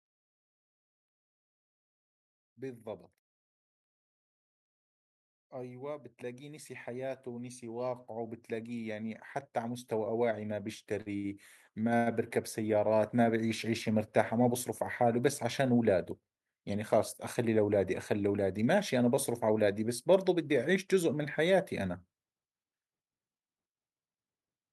بالضبط أيوة بتلاقيه نسي حياته ونسي واقعه بتلاقيه يعني حتى على مستوى أواعي ما بيشتري ما بركب سيارات ما بعيش عيشة مرتاحة ما بصرف على حاله بس عشان أولاده يعني خلاص أخلي لأولادي أخلي لأولادي ماشي أنا بصرف على أولادي بس برضو بدي أعيش جزء من حياتي أنا